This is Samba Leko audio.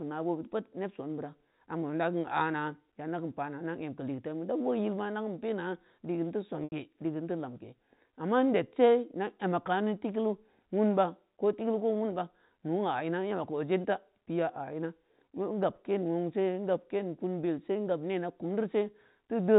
geu nabobin pad neb soon bira am ko nda kin a-ana yan da kin pan̄a nang em geu ligeu temu dan woii yil ma na kiin bena ligeum ti sonke ligeum ti lamke, amma’ nded se na’a n’ema ka’ani feu geulu wunba ko teugendu ko wunba nu’u in a’a ina n’ema keu ojedn ta pii ya a’a ina m-u ngab keen wong se ngab keen kun belse ngab nena kuumtureu se ti